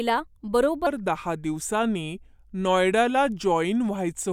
बरोबर दहा दिवसांनी नॉयडाला जॉईन व्हायचं